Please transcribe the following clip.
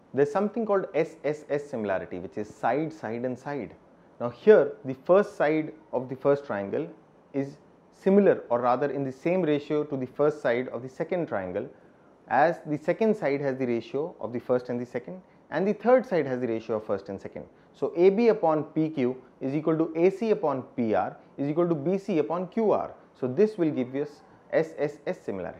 There is something called SSS similarity which is side side and side now, here the first side of the first triangle is similar or rather in the same ratio to the first side of the second triangle as the second side has the ratio of the first and the second and the third side has the ratio of first and second. So, AB upon PQ is equal to AC upon PR is equal to BC upon QR. So, this will give us SSS similarity.